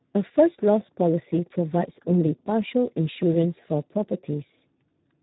a First Loss policy provides only partial insurance for properties